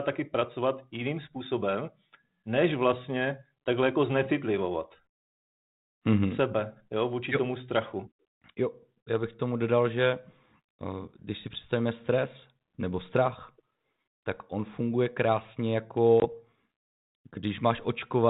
taky pracovat jiným způsobem, než vlastně takhle jako znecitlivovat mm-hmm. sebe jo? vůči jo. tomu strachu. Jo, já bych tomu dodal, že eh, když si představíme stres nebo strach, tak on funguje krásně jako když máš očkování